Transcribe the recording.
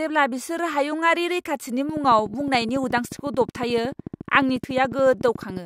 जेब्ला बिसोर हायुङारि रैखाथिनि मुङाव बुंनायनि उदांस्रिखौ दबथायो, आंनि थैआ गोदौखाङो।